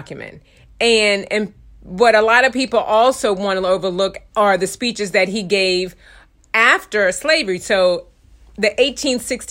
document. And, and what a lot of people also want to overlook are the speeches that he gave after slavery. So the 1865